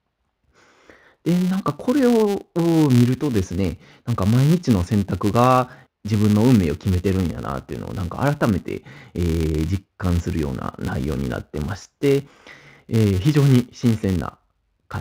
で、なんかこれを見るとですね、なんか毎日の選択が自分の運命を決めてるんやなっていうのをなんか改めて、えー、実感するような内容になってまして、えー、非常に新鮮な感